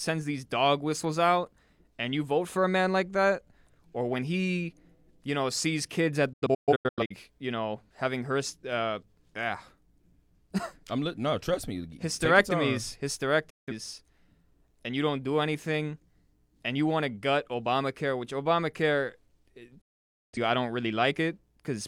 sends these dog whistles out, and you vote for a man like that, or when he you know, sees kids at the border, like, you know, having her, uh, ah. I'm li- no, trust me. Hysterectomies, hysterectomies, and you don't do anything, and you want to gut Obamacare, which Obamacare, you, I don't really like it, cause